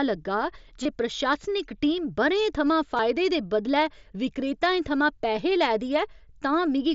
लग्गा जे प्रशासनिक टीम ब'रें थमां फायदे दे बदलै विक्रेताएं थमां पैहे लै दी ऐ तां मिगी